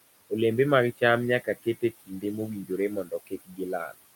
Olembe mag cham nyaka ket e kinde mowinjore mondo kik gilal.